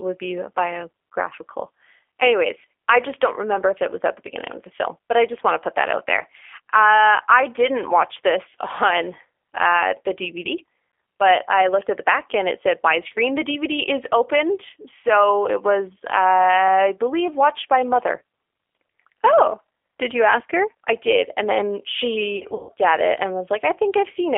would be biographical. Anyways, I just don't remember if it was at the beginning of the film, but I just want to put that out there. Uh, I didn't watch this on uh, the DVD, but I looked at the back and it said widescreen. The DVD is opened, so it was, uh, I believe, watched by mother. Oh, did you ask her? I did. And then she looked at it and was like, I think I've seen